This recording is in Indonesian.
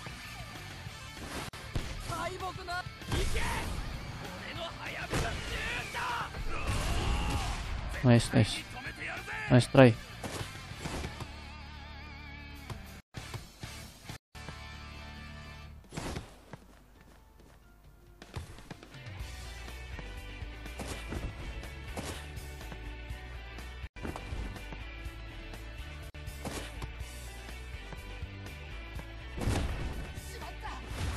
Nice, nice. Nice try.